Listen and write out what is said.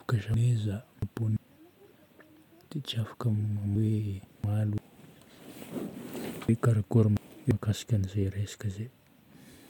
japôney za dia tsy afaka mamaly hoe hoe karakory mahakasika an'izay resaka izay.